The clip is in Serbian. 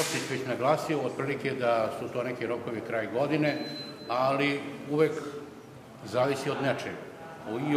Kostić već naglasio otprilike da su to neki rokovi kraj godine, ali uvek zavisi od nečega. I